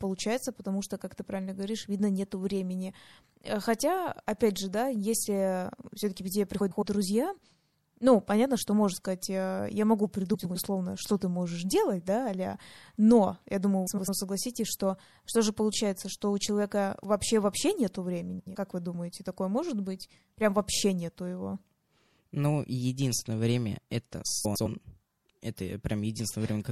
получается, потому что, как ты правильно говоришь, видно, нету времени. Э, хотя, опять же, да, если все-таки к тебе приходят друзья, ну, понятно, что можно сказать, э, я могу придумать условно, что ты можешь делать, да, а но, я думаю, вы с вами согласитесь, что что же получается, что у человека вообще-вообще нету времени? Как вы думаете, такое может быть? Прям вообще нету его? Ну, единственное время — это сон. Это прям единственное время,